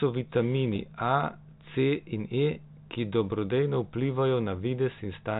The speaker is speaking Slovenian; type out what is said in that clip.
so vitamini A, C in E, ki dobrodejno vplivajo na videz in stanje